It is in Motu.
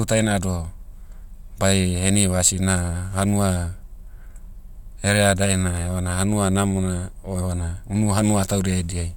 taina doh, bae heni vasi na, hanua, hereadaena evana hanua namona, o evana, unu hanua taudia ediai.